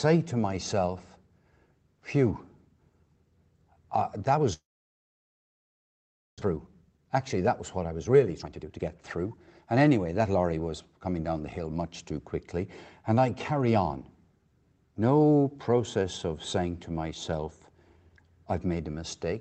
say to myself, phew, uh, that was through. Actually, that was what I was really trying to do to get through. And anyway, that lorry was coming down the hill much too quickly, and I carry on. No process of saying to myself, I've made a mistake.